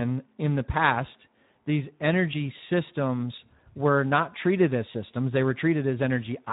been in the past, these energy systems were not treated as systems, they were treated as energy